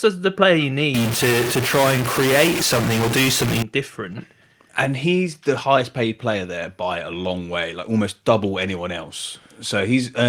the, the player you need to to try and create something or do something different. And he's the highest paid player there by a long way, like almost double anyone else. So he's